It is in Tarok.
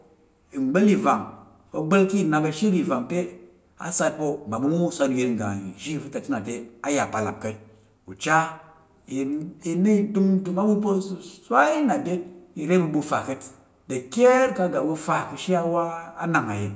mgbal ivang gbal ki̱ nnap ashiri vangte, a ʒat pa̱ mmaɓu ma u ʒat uyen uga nzhi chit na byet nya a ya’ pa lop kat, uchar i na idun dum ə́ɓu pa̱ suswai na byet, re ɓu ɓu fu ka̱t, da kir kang ga ɓu fa ka̱ ashe awo an’ang á yeh.